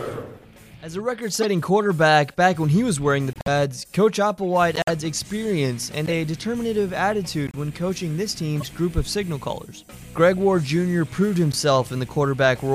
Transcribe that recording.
As a record setting quarterback, back when he was wearing the pads, Coach Applewhite adds experience and a determinative attitude when coaching this team's group of signal callers. Greg Ward Jr. proved himself in the quarterback